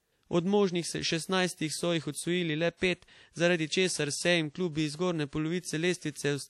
Od možnih šestnajstih so jih osvojili le pet, zaradi česar se jim klubi iz zgornje polovice lestvice